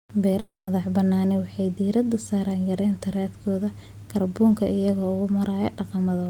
Beeraha madax-bannaani waxay diiradda saaraan yaraynta raadkooda kaarboonka iyagoo u maraya dhaqammo